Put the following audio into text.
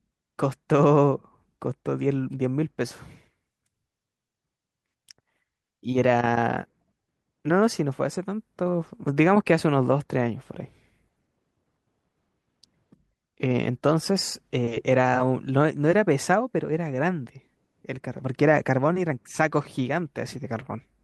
Costó, costó diez mil pesos. Y era... No, no, si no fue hace tanto. Digamos que hace unos 2 3 años por ahí. Eh, entonces, eh, era un- no, no era pesado, pero era grande el carbón. Porque era carbón y eran sacos gigantes así de carbón.